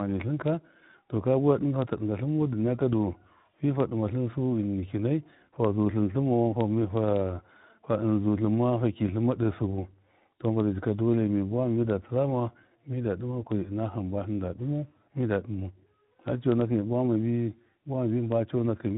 nitlɨn katɔ ka buwaya dɨngɨ ka fata dɨnga tlɨnmau, dɨ naja kadu fa dɨmatlɨn su ṫɨnniki nai fazun lintimo f- fa fa kitlɨn made sɨbu hamba zai jika mi buwa ma mida tsɨ rama mida dɨma hakuri ina hamba tlɨnde dɨmau mida dɨmau, har cɔnakɨn mi buwa mabi buwama bimba cɔnakṫn